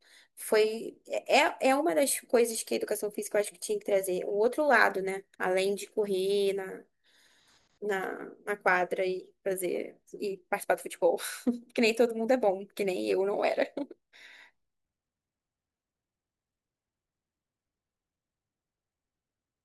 foi. É, é é uma das coisas que a educação física eu acho que tinha que trazer. O outro lado, né? Além de correr na, na, na quadra e fazer. E participar do futebol. Que nem todo mundo é bom, que nem eu não era.